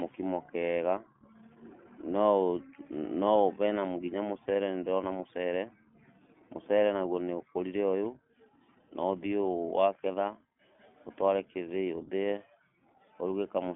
kamũkimo kega, no ũ no ũ, nginya mũcere nĩndĩrona mũcere, mũcere naguo nĩ ũkũrire ũyũ, no ũthiĩ wagetha, ũtware gĩthĩi ũthĩe, ũruge